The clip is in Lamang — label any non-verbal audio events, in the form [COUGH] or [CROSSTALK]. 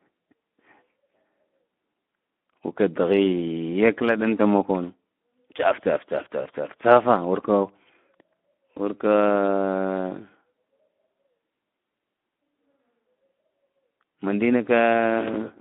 warka dagheece. kalaɗənta mokonino caf-caf-caf-caffə warka [HESITATION] maəndə naka